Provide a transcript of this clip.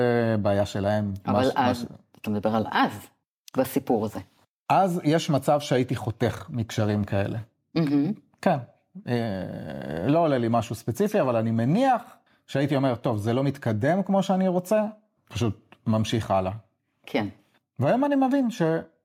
שזה בעיה שלהם. אבל מש, אז, מש... אתה מדבר על אז, בסיפור הזה. אז יש מצב שהייתי חותך מקשרים כאלה. Mm-hmm. כן, אה, לא עולה לי משהו ספציפי, אבל אני מניח שהייתי אומר, טוב, זה לא מתקדם כמו שאני רוצה, פשוט ממשיך הלאה. כן. והיום אני מבין ש...